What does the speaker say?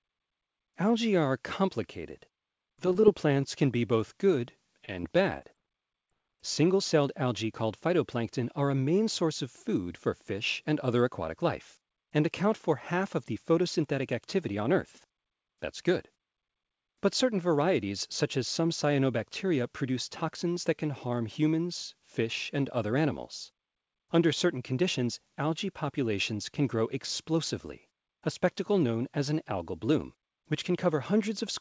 Algae are complicated. The little plants can be both good and bad. Single celled algae called phytoplankton are a main source of food for fish and other aquatic life, and account for half of the photosynthetic activity on Earth. That's good. But certain varieties, such as some cyanobacteria, produce toxins that can harm humans, fish, and other animals. Under certain conditions, algae populations can grow explosively, a spectacle known as an algal bloom, which can cover hundreds of